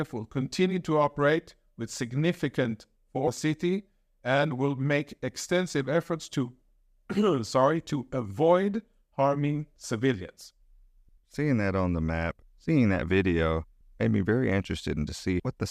will continue to operate with significant force City and will make extensive efforts to sorry to avoid harming civilians. Seeing that on the map, seeing that video made me very interested in to see what the